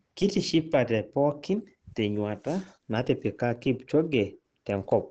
Kitishapte pookin te nyuata natipika Kipchoge tenkop